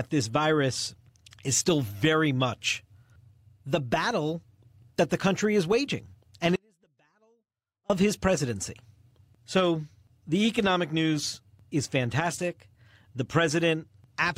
that this virus is still very much the battle that the country is waging. And of his presidency. So the economic news is fantastic. The president